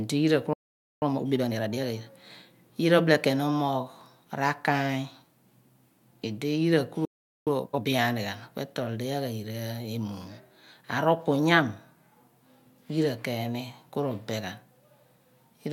di yira ku robeph aani ghan r adighaagh ayira yira obile ken omoogh rakaany idi yira ku robeh aani ghan ku etol dighaagh ajira emuum okuyam ken ni yira ku robeh ghan yira